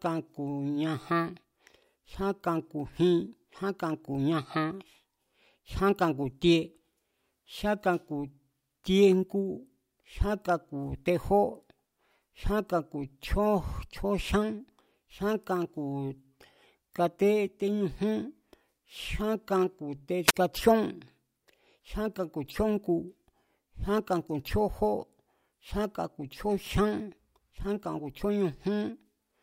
kan ku̱ ñajan, jyan kan ku̱ jin, jyán kan ku̱ jin, jyán kan ku̱ tie, jyán kan ku̱ tiejngu, jyán kan ku̱ tejó, jyán kan ku̱ tjíón jyán, jyán kan ku̱ katéñujún, jyán kan ku̱ katjíón, jyán kan ku̱ tjíó jngu jyán kan ku̱ tjíón jó, jyán kan ku̱ tjíón jyán, jyán kan ku̱ tjíón ñujún,